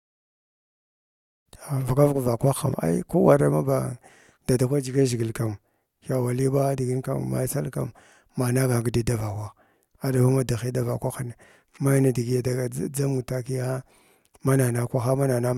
mai dada kwa tagani vaka vakgh vakagh kam ai ku war dada kwa dʒiga zhigil kam thaba li badigin kam ba sall kam managan kidi darakwah aɗba ma dihhii davakwani mai ci digi ada dʒamg ninghi takiya manana kwana mana